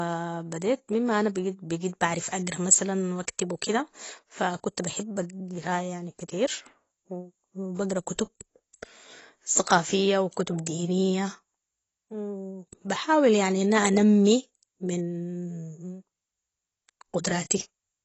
فبديت من ما انا بقيت بعرف اقرا مثلاً واكتب وكده فكنت بحب القرايه يعني كتير وبقرا كتب ثقافيه وكتب دينيه وبحاول يعني اني انمي من قدراتي